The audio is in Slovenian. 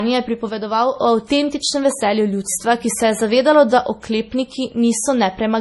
je pripovedoval o avtentičnem veselju ljudstva, ki se je zavedalo, da oklepniki niso